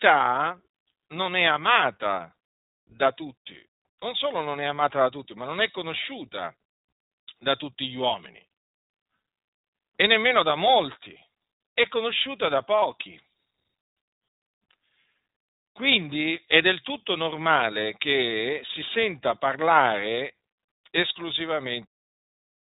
verità non è amata da tutti non solo non è amata da tutti, ma non è conosciuta da tutti gli uomini e nemmeno da molti, è conosciuta da pochi. Quindi è del tutto normale che si senta parlare esclusivamente dell'amore di